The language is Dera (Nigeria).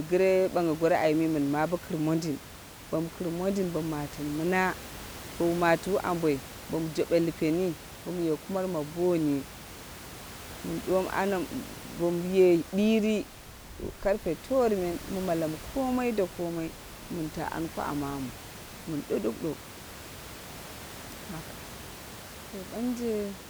gire ɓangha gro ayimi min ma bo kii mondin bom kir mondin bom matimu mina bow matiwu amboi bom joɓe lipenii bom ye kumat ma boni bom ye ɗiri karpe torumen mu male mu kome da kome mun ta anko amamu mun duduk dow. To ɓanje